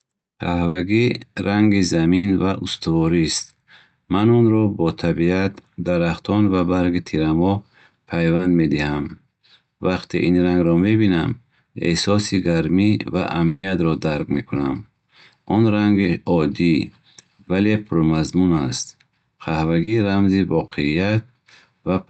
Қаҳвагӣ ранги замин ва устуворист. Ман онро бо табиат, дарахтон ва барги тирамоҳ пайванд медиҳам. Вақте ин рангро мебинам, эҳсоси гармӣ ва амниятро дарк мекунам. Он ранги оддӣ, вале пурмазмун аст. Қаҳвагӣ рамзи воқеият ва